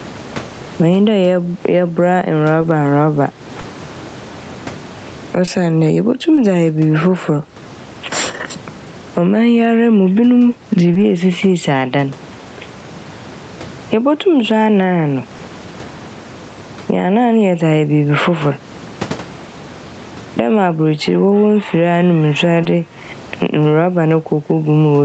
onnyi dɛ yɛb - yɛbra nraba raba osiandɛ yebotum dze ayɛ biibi fofor ɔman yi ara mu binom dze bi esisiisi adan. Yebotum so anaan no yɛanaan no yɛdze ayɛ biibi fofor. Dɛ ma aborɔkyir wɔwɔ mfir a ɛnom nsu a ɛde nraba no kɔkogu m' ma